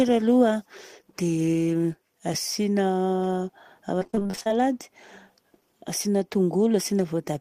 aloha dia asiana, atao amin'ny salady, asiana tongolo, asiana